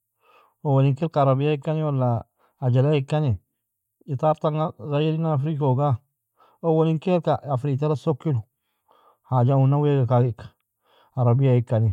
Owalin kaika arabiyaikani, wala ajalayikani, itartanga ghairina'nga firgikoga, owalin kaika afritalog sokkiru, hajaunan weaigha kagheka arabiaikani,